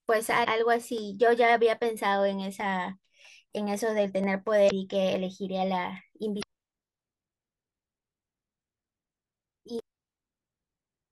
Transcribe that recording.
pues al- algo así. Yo ya había pensado en esa en eso del tener poderes decidí que elegiría la Y,